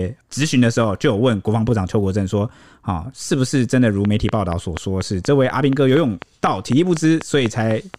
咨询的时候，就有问国防部长邱国正说：“啊，是不是真的如媒体报道所说，是这位阿兵哥游泳？”到体力不支，所以才